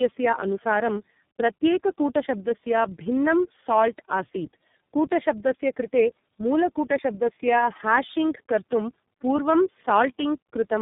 इत्यस्य अनुसारं प्रत्येककूटशब्दस्य भिन्नं साल्ट् आसीत्, कूटशब्दस्य कृते, मूलकूटशब्दस्य हाशिङ्ग् कर्तुं पूर्वं साल्टिङ्ग् कृतम्